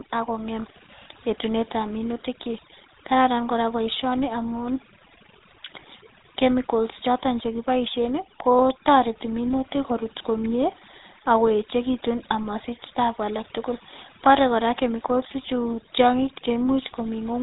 akongem yetunetab minutikchik, kararan koraa boisioni amun chemicals choton chekiboishen ii kotoreti minutik koechekitun komie amosich tabu aketugul, bore koraa chemicals tiongik cheimuch komi